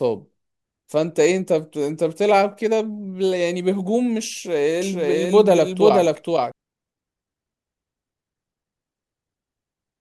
مصاب فانت ايه انت بت... انت بتلعب كده ب... يعني بهجوم مش الب- البودلة بتوعك